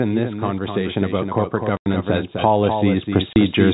even this conversation about corporate governance as policies, procedures,